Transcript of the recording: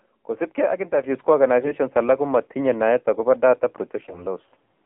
Kosubkei ak interviews ko organisations alake komotinyei naet akobo data protection laws